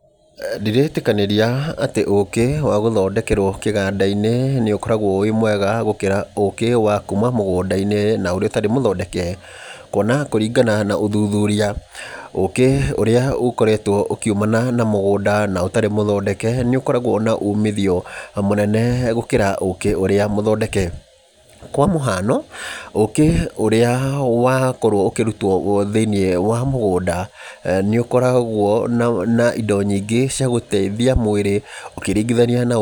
Ndiretĩkanĩria atĩ ũkĩ wa gũthondekerwo kĩganda-inĩ nĩ ũkoragwo wĩmwega gũkĩra ũkĩ wakuuma mũgũnda-inĩ na ũrĩa ũtarĩ mũthondeke, kuona kũringana na ũthuthuria, ũkĩ ũrĩa ũkoretwo ũkiumana na mũgũnda na ũtarĩ mũthondeke, nĩ ũkoragwo na umithio mũnene, gũkĩra ũkĩ ũrĩa mũthondeke, kwa mũhano ũkĩ ũrĩa wakorwo ũkĩrutwo thĩinĩ wa mũgũnda, nĩ ũkoragwo na na indo indo nyingĩ cia gũteithia mwĩrĩ ũkĩringithania na